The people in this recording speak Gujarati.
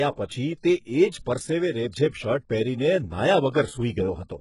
પછી તે એ જ પરસેવે રેબઝેબ શર્ટ પહેરીને નહાયા વગર સૂઈ ગયો હતો.